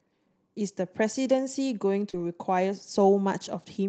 is the presidency going to require so much of him